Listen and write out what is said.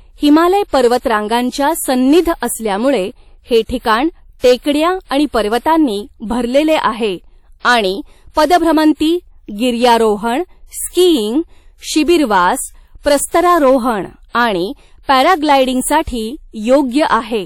हिमालय पर्वतरांगांच्या सन्निध असल्यामुळे, हे ठिकाण टेकड्या आणि पर्वतांनी भरलेले आहे आणि पदभ्रमंती, गिर्यारोहण, स्कीइंग, शिबीरवास, प्रस्तरारोहण आणि पॅराग्लायडिंगसाठी योग्य आहे.